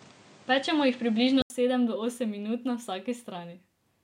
Pečemo jih približno sedem do osem minut na vsaki strani.